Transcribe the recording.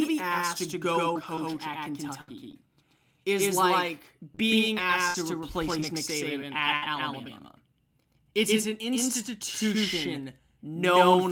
to be asked to go coach at Kentucky is like being asked to replace Nick Saban at Alabama. It's an institution known for